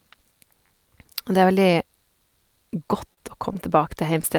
Og det er veldig godt å komme tilbake til heimstedet